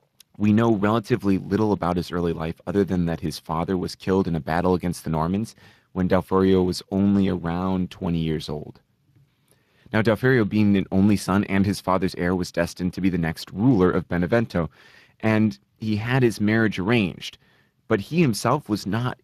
We know relatively little about his early life other than that his father was killed in a battle against the Normans when Dauferio was only around 20 years old. Now, Dauferio, being an only son and his father's heir, was destined to be the next ruler of Benevento, and he had his marriage arranged. But he himself was not